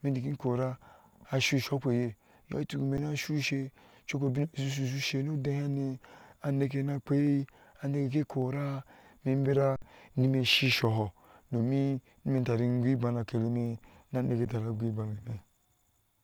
ime dikin kora ashoi shokpe eye, iyo ituk ime na shui ushe, cok obiŋ eyesha sho shu shɛɛ ni odehane aneka na kpei aneke ke kora ine ina bera nime inshi shohɔ domin nime tarin joh iban akeleme na neke atara a joh ibaŋeme.